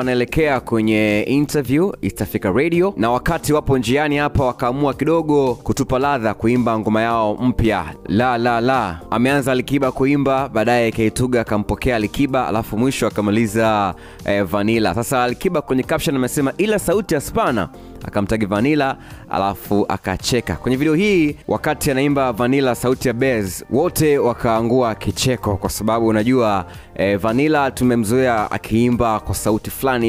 wanaelekea kwenye interview East Africa Radio, na wakati wapo njiani hapa wakaamua kidogo kutupa ladha kuimba ngoma yao mpya la la la. Ameanza Alikiba kuimba, baadaye Kaituga akampokea Alikiba, alafu mwisho akamaliza eh, Vanilla. Sasa Alikiba kwenye caption amesema ila sauti ya Spana akamtagi vanila alafu akacheka kwenye video hii. Wakati anaimba vanila sauti ya Bez, wote wakaangua kicheko, kwa sababu unajua eh, vanila tumemzoea akiimba kwa sauti fulani